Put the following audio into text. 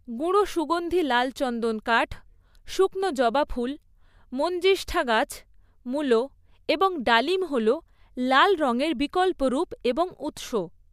গুঁড়ো সুগন্ধি লাল চন্দন কাঠ, শুকনো জবা ফুল, মঞ্জিষ্ঠা গাছ, মুলো এবং ডালিম হল লাল রঙের বিকল্প রুপ এবং উৎস।